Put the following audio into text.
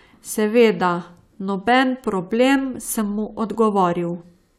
Seveda, noben problem, sem mu odgovoril.